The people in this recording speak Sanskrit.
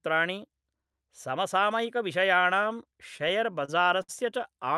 समसामयिकविषयाणां शेयरबजारस्य च